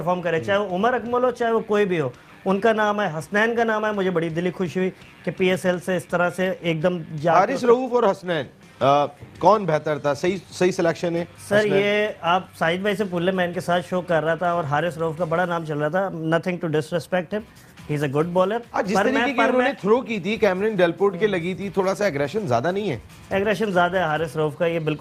Perform करे चाहे वो हम्म। उमर अकमल हो चाहे वो कोई भी हो उनका नाम है हसनैन का नाम है मुझे बड़ी दिली खुशी हुई कि पीएसएल से इस तरह से एकदम हारिस रऊफ और हसनैन कौन बेहतर था सही सही सिलेक्शन है सर ये आप साहिद भाई से पुल्ले मैन के साथ शो कर रहा था और हारिस रऊफ का बड़ा नाम चल रहा था नथिंग टू डिसरेस्पेक्ट है he is a good bowler जिस तरीके की उन्होंने थ्रो की थी कैमरन डेलपोर्ट के लगी थी थोड़ा सा एग्रेशन ज्यादा नहीं है एग्रेशन ज्यादा है हारिस रऊफ का ये बिल्कुल